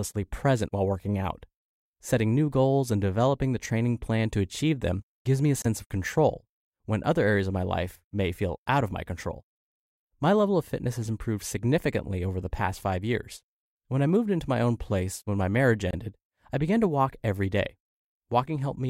present while working out. Setting new goals and developing the training plan to achieve them gives me a sense of control when other areas of my life may feel out of my control. My level of fitness has improved significantly over the past five years. When I moved into my own place when my marriage ended, I began to walk every day. Walking helped me